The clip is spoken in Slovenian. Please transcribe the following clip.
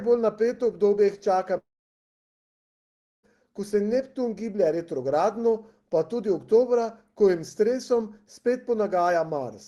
Najbolj napeto obdobje jih čaka ko se Neptun giblje retrogradno, pa tudi oktobra, ko jim s stresom spet ponagaja Mars.